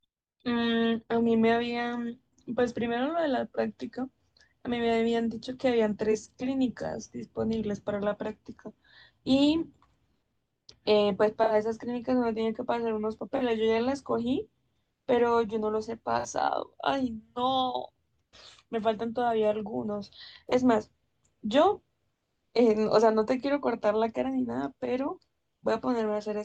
mm, a mí me habían, pues primero lo de la práctica, a mí me habían dicho que habían tres clínicas disponibles para la práctica y eh, pues para esas clínicas uno tiene que pasar unos papeles. Yo ya las cogí, pero yo no los he pasado. Ay, no, me faltan todavía algunos. Es más, yo eh, o sea, no te quiero cortar la cara ni nada, pero voy a ponerme a hacer